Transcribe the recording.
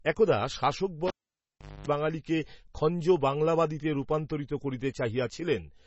একদা শাসকবর্গ বাঙালিকে, খঞ্জ বাংলাবাদীতে রূপান্তরিত করিতে চাহিয়াছিলেন